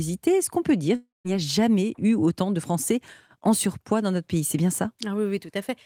l'obésité. Ce qu'on peut dire, n'y a jamais eu autant de Français en surpoids dans notre pays. C'est bien ça ah oui, oui, tout à fait.